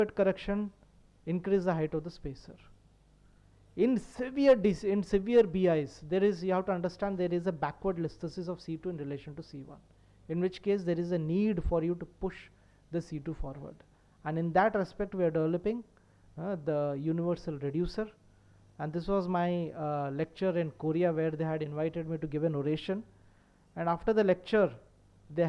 correction, increase the height of the spacer in severe dis in severe BIs, there is you have to understand there is a backward listhesis of C2 in relation to C1, in which case there is a need for you to push the C2 forward. And in that respect, we are developing uh, the universal reducer. And this was my uh, lecture in Korea where they had invited me to give an oration. And after the lecture, they